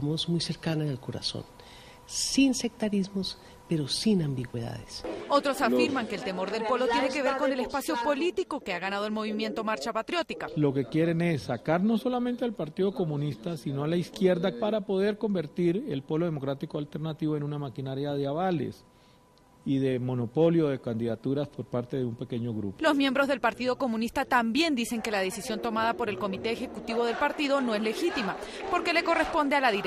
llevamos muy cercana en el corazón, sin sectarismos, pero sin ambigüedades. Otros afirman que el temor del polo tiene que ver con el espacio político que ha ganado el movimiento Marcha Patriótica. Lo que quieren es sacar no solamente al Partido Comunista, sino a la izquierda para poder convertir el Polo Democrático Alternativo en una maquinaria de avales y de monopolio de candidaturas por parte de un pequeño grupo. Los miembros del Partido Comunista también dicen que la decisión tomada por el Comité Ejecutivo del partido no es legítima, porque le corresponde a la